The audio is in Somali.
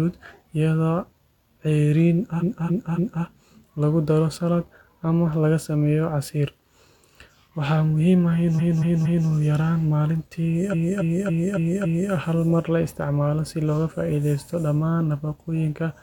iyadoo ceeriin ah, lagu daro salad, ama laga sameeyo casiir. Waxaa muhiim ah in ugu yaraan maalintii hal mar la isticmaalo si looga faa’iidaysto dhamaan nafaqooyinka